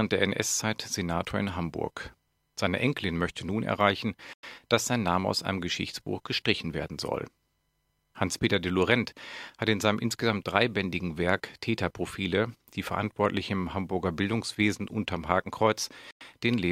der NS-Zeit Senator in Hamburg. Seine Enkelin möchte nun erreichen, dass sein Name aus einem Geschichtsbuch gestrichen werden soll. Hans-Peter de Lorent hat in seinem insgesamt dreibändigen Werk Täterprofile, die Verantwortlichen im Hamburger Bildungswesen unterm Hakenkreuz, den